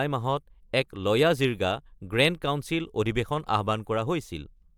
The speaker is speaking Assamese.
মাহত এক লয়া জিৰ্গা (গ্ৰেণ্ড কাউন্সিল) অধিৱেশন আহ্বান কৰা হৈছিল।